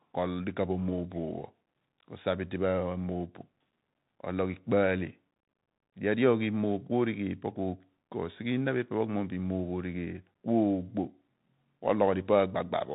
odika bo mooboph pho osa bi idi pho amo oboph ologh ikpo ahle edighi iyaar di oyhi imooph po ko sighe ihna pho oghi bo imooph pho ku onghal bo ku oogbo ku ologh ph pa agba gba ku